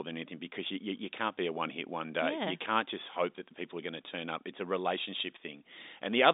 than anything? Because you, you, you can't be a one hit one day. Yeah. You can't just hope that the people are going to turn up. It's a relationship thing. And the